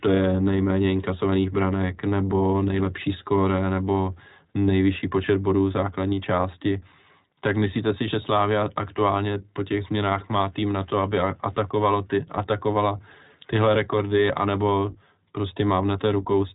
to je nejméně inkasovaných branek, nebo nejlepší skóre, nebo nejvyšší počet bodů v základní části. Tak myslíte si, že Slávia aktuálně po těch změnách má tým na to, aby atakovalo ty, atakovala tyhle rekordy, anebo prostě mávnete rukou s